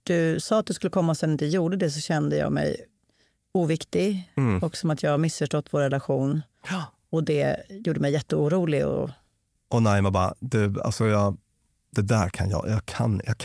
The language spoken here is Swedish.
du sa att du skulle komma och sen inte gjorde det så kände jag mig oviktig mm. och som att jag har missförstått vår relation. Ja. Och det gjorde mig jätteorolig. Och, och Naima bara, du, alltså jag det där kan jag, jag kan, jag